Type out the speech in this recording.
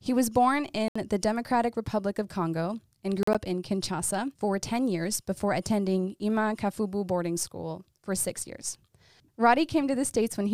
He was born in the Democratic Republic of Congo and grew up in Kinshasa for 10 years before attending Ima Kafubu boarding school for six years. Roddy came to the States when he